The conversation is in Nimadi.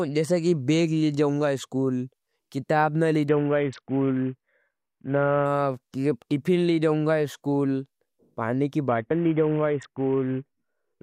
जैसे की बेग ले जाओंगा। स्कूल, किताब न ले जाओंगा स्कूल, टिफिन ले जाओंगा स्कूल, पानी की बाटल ले जाओंगा। स्कूल,